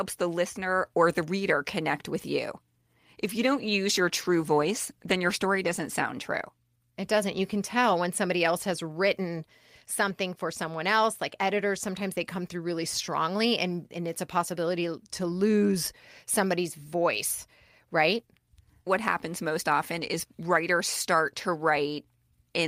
helps the listener or the reader connect with you. If you don't use your true voice, then your story doesn't sound true. It doesn't. You can tell when somebody else has written something for someone else. Like editors, sometimes they come through really strongly, and, and it's a possibility to lose somebody's voice, right? What happens most often is writers start to write in